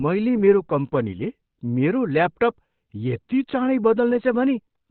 मैले मेरो कम्पनीले मेरो ल्यापटप यति चाँडै बदल्नेछ भनी